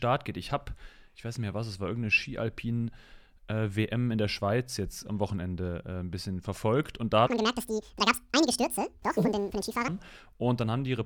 Start geht, ich habe ich weiß nicht mehr was, es war irgendeine Skialpin äh, WM in der Schweiz jetzt am Wochenende äh, ein bisschen verfolgt. Und da hat man gemerkt, dass die, da gab es einige Stürze, doch, mhm. von, den, von den Skifahrern. Und dann haben die